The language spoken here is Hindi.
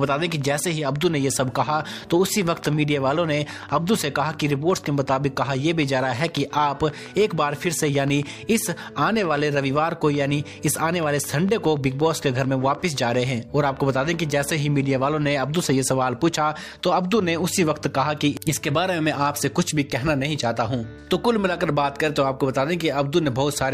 बता दें कि जैसे ही अब्दू ने यह सब कहा तो उसी वक्त मीडिया वालों ने अब्दू से कहा कि रिपोर्ट्स के मुताबिक कहा यह भी जा रहा है कि आप एक बार फिर से यानी इस आने वाले रविवार को यानी इस आने वाले संडे को बिग बॉस के घर में वापस वापस जा रहे हैं और आपको बता दें कि जैसे ही मीडिया वालों ने अब्दू से ये सवाल पूछा तो अब्दू ने उसी वक्त कहा कि इसके बारे में मैं आपसे कुछ भी कहना नहीं चाहता हूँ तो कुल मिलाकर बात करें तो आपको बता दें कि अब्दू ने बहुत सारे